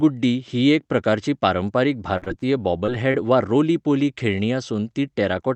गुड्डी ही एक प्रकारची पारंपारीक भारतीय बॉबलहेड वा रोली पोली खेळणीं आसून ती टेराकोटा